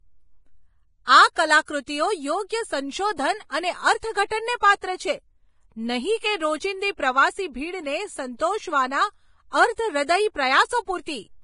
આ કલાકૃતિઓ યોગ્ય સંશોધન અને અર્થઘટનને પાત્ર છે, નહીં કે રોજીંદી પ્રવાસી ભીડને સંતોષવાના અર્ધ હૃદયી પ્રયાસો પુરતી.